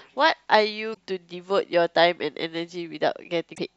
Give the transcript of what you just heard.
what are you to devote your time and energy without getting paid